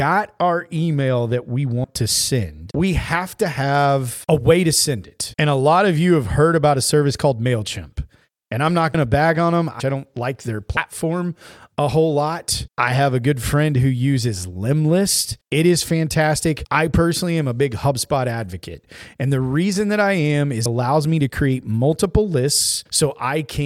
got our email that we want to send, we have to have a way to send it. And a lot of you have heard about a service called MailChimp. And I'm not going to bag on them. I don't like their platform a whole lot. I have a good friend who uses lemlist. It is fantastic. I personally am a big HubSpot advocate. And the reason that I am is allows me to create multiple lists so I